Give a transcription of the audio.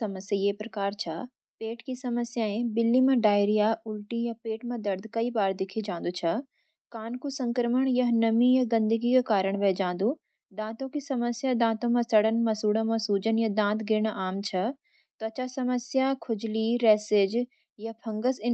समस्याएँ ये प्रकार छ: पेट की समस्याएँ - बिल्लियों में डायरिया, उल्टी या पेट में दर्द कई बार देखे जांदू छ। कान कु संक्रमण - यह नमी या गंदगी के कारण वे जांदू। दांतों की समस्याएँ - दांतों में सड़न, मसूड़ों में सूजन या दांत गिरना आम छ। त्वचा समस्याएँ - खुजली, रैशेज या फंगस